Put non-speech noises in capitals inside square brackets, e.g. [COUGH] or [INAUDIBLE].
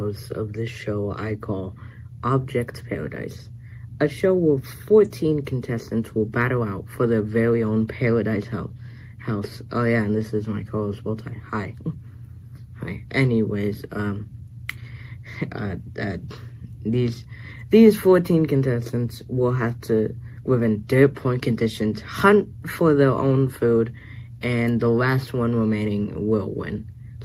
host of this show I call Object Paradise. A show where 14 contestants will battle out for their very own paradise house. house. Oh yeah, and this is my co-host, Voltai. Hi. [LAUGHS] Hi. Anyways, um, [LAUGHS] uh, uh these these 14 contestants will have to, within dirt point conditions, hunt for their own food, and the last one remaining will win.